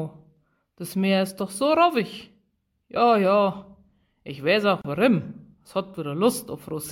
das Meer ist doch so roffig. Ja, ja, ich weiß auch warum. Es hat wieder Lust auf